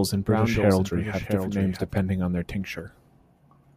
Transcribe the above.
Roundels in British heraldry have different names depending on their tincture.